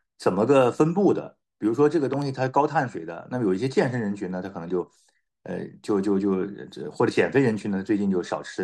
怎么个分布的。比如说这个东西它高碳水的，那么有一些健身人群呢，他可能就，呃，就就就或者减肥人群呢，最近就少吃